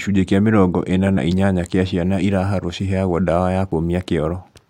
Gĩcunjĩ kĩa mĩrongo ĩna na inyanya kĩa ciana iraharũo ciheyagwo dawa ya kũũmia kĩoro